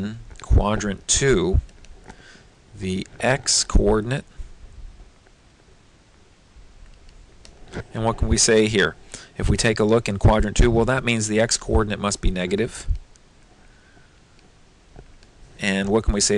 quadrant two, the x coordinate, and what can we say here? If we take a look in quadrant two, well that means the x coordinate must be negative. And what can we say